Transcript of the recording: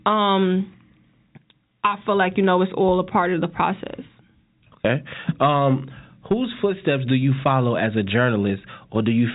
um, I feel like you know it's all a part of the process. Okay. Um, whose footsteps do you follow as a journalist, or do you